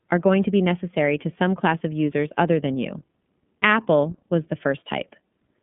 are going to be necessary to some class of users other than you. Apple was the first type.